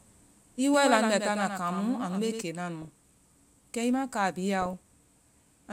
i wae lɔ anu bɔ taana kan mu, anu bee keyaa nu, kɛ i ma ka bihia